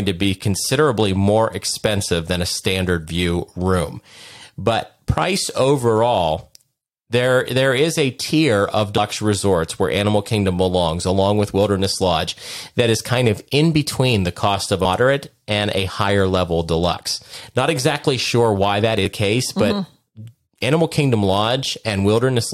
to be considerably more expensive than a standard view room, but price overall there, there is a tier of deluxe resorts where Animal Kingdom belongs, along with Wilderness Lodge, that is kind of in between the cost of a moderate and a higher level deluxe. Not exactly sure why that is the case, but mm-hmm. Animal Kingdom Lodge and Wilderness